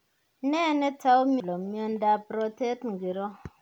Nee netau danlo, miondap rotet ngiro